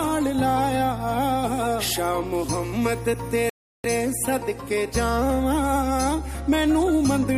ਲਾਇਆ ਸ਼ਾ ਮੁਹੰਮਦ ਤੇਰੇ ਸਦਕੇ ਜਾਵਾਂ ਮੈਨੂੰ ਮੰਦੜੀ